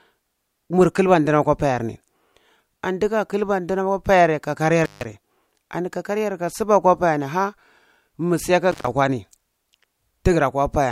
mur kilba ndinam kwa pyanai andika kilba ndinam kwa payar kakar yar yare an kakaryar ka suba kwa payani ha musiyaka a hani ti gra kwa payeni?